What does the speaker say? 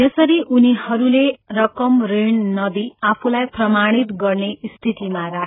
यसरी उनीहरूले रकम ऋण नदिई आफूलाई प्रमाणित गर्ने स्थितिमा